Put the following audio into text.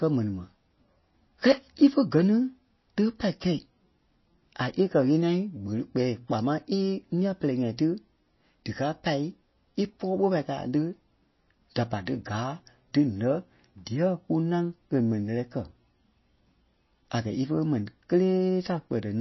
kɛ́ m̀ɛni ma. Kɛɛ ífe gɛ́ ni tí pâi kɛ̂i a é kɛ-ɣeniɛ kpeli kpɛɛ kpaa máŋ í nîa-pɛlɛɛ ŋai tí díkaa pâi ípɔɔ wo pa kaa a lé da pa dí gáa dí nɛ̂ diyɛɛ kú ǹâŋ e mɛni lɛ́lɛɛ kɛ́. Íkɛ ífe mɛni kelee da kpɛ́tɛ